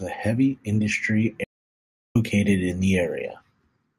the heavy industry located in the area.